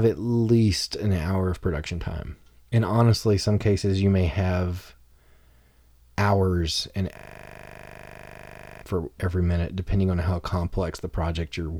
at least an hour of production time. And honestly, some cases you may have hours and for every minute, depending on how complex the project you're